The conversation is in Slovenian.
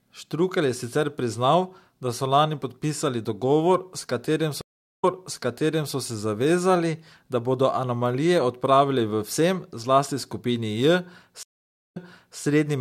Štrukelj je sicer priznal, da so lani podpisali dogovor, s katerim so se zavezali, da bodo anomalije odpravili v vsem, zlasti skupini J, srednjim